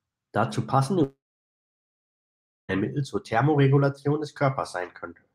Dazu passen ein Mittel zur Thermoregulation des Körpers sein könnte.